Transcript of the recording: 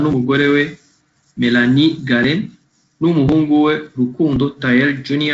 n’umugore we Melanie Gale n’umuhungu we Rukundo Taye Jr